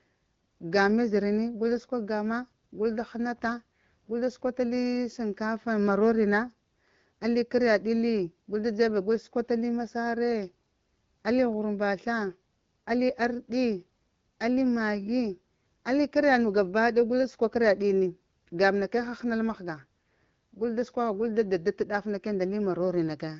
gamme zərini gul da səkwa gamma gul da hənata gul da səkwa li shinkafa marorina ali karya ɗili gul da dzebe gul da səkwa ali masare ali ghurmbasla, ali arɗi, ali magi ali kar ya nu gaba ɗaya gul da səkwa karya ɗili gamm na ke həhəna lo mahga gul da səkwagha gul da data daf na kaya li marori na kaya